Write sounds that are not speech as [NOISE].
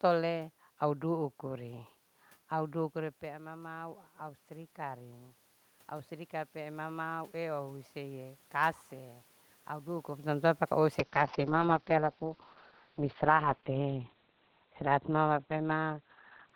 kulotole au duukuri au dukuri pea mama au au strikarae au strika pea mama au ueu huseyeau duku usekase [UNINTELLIGIBLE] mama pea laku istirahate istirahat mama pe ma